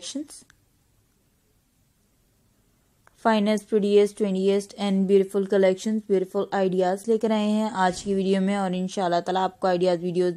collections. Finest prettiest trendiest and beautiful collection beautiful ideas लेकर आए हैं आज की वीडियो में और इन ताला आपको आइडियाज़ वीडियोस